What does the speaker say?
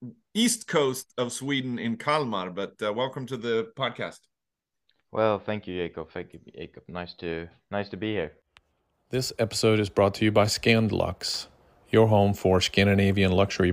east coast of Sweden in Kalmar. But uh, welcome to the podcast. Well, thank you, Jacob. Thank you, Jacob. Nice to nice to be here. This episode is brought to you by Scandlux, your home for Scandinavian luxury